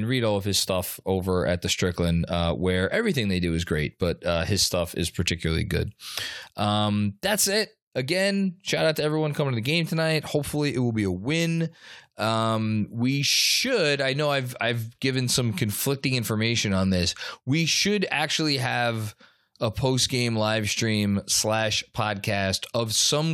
and read all of his stuff over at the Strickland, uh, where everything they do is great, but uh, his stuff is particularly good. Um, that's it. Again, shout out to everyone coming to the game tonight. Hopefully, it will be a win. Um, we should. I know I've I've given some conflicting information on this. We should actually have a post game live stream slash podcast of some